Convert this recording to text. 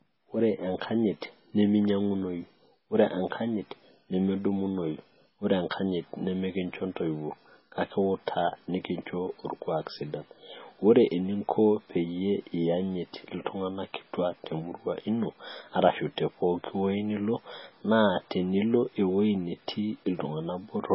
Ore enkanyit niminyang'unoyu nemedumunoyu, nimikicho intoiwuo kake ekiutaa nikicho orkuak sidai , ore pee iyanyit iltung'anak kituak temurua ino arashu teweji pooki nilo tinilo eweji netii iltung'anak botorok